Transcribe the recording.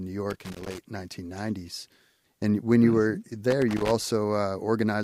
New York in the late 1990s. And when you were mm-hmm. there, you also uh, organized